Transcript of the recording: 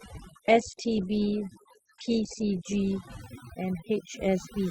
S T B P C G and H S B